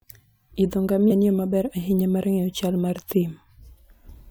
Idho ngamia en yo maber ahinya mar ng'eyo chal mar thim.